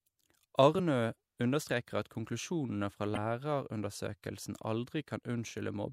Arnø understreker at konklusjonene fra lærerundersøkelsen aldri kan unnskylde